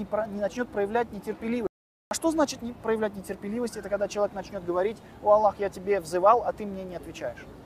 про, не начнет проявлять нетерпеливость. что значит не, проявлять нетерпеливость? Это когда человек начнет говорить, о Аллах, я тебе взывал, а ты мне не отвечаешь.